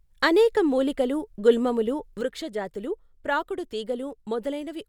అనేక మూలికలు, గుల్మములు, వృక్షజాతులు, ప్రాకుడుతీగలు మొదలైనవి